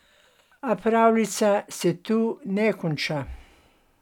A pravljica se tu ne konča.